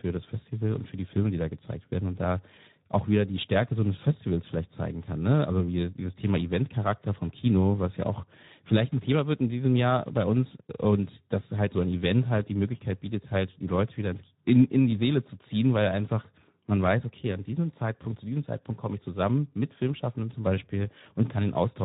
für das Festival und für die Filme, die da gezeigt werden und da auch wieder die Stärke so eines Festivals vielleicht zeigen kann. Ne? Also wie dieses Thema event vom Kino, was ja auch vielleicht ein Thema wird in diesem Jahr bei uns und dass halt so ein Event halt die Möglichkeit bietet, halt die Leute wieder ins, in, in die Seele zu ziehen, weil einfach man weiß, okay, an diesem Zeitpunkt, zu diesem Zeitpunkt komme ich zusammen mit Filmschaffenden zum Beispiel und kann in Austausch